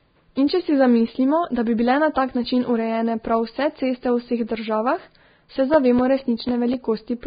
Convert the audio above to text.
In če si zamislimo, da bi bile na tak način urejene prav vse ceste v vseh državah, se zavemo resnične velikosti